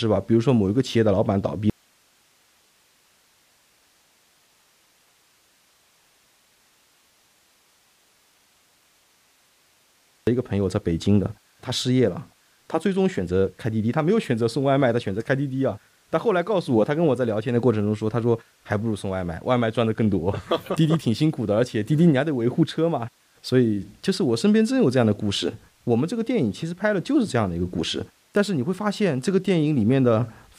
是吧？比如说某一个企业的老板倒闭一个朋友在北京的，他失业了，他最终选择开滴滴，他没有选择送外卖，他选择开滴滴啊。他后来告诉我，他跟我在聊天的过程中说，他说还不如送外卖，外卖赚的更多。滴滴挺辛苦的，而且滴滴你还得维护车嘛，所以就是我身边真有这样的故事。我们这个电影其实拍的就是这样的一个故事。但是你会发现，这个电影里面的